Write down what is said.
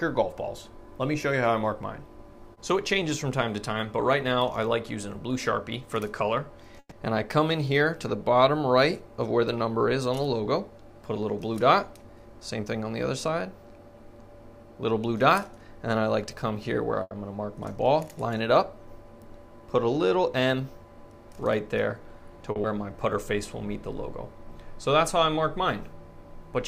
your golf balls? Let me show you how I mark mine. So it changes from time to time, but right now I like using a blue Sharpie for the color. And I come in here to the bottom right of where the number is on the logo, put a little blue dot, same thing on the other side, little blue dot. And I like to come here where I'm gonna mark my ball, line it up, put a little M right there to where my putter face will meet the logo. So that's how I mark mine. But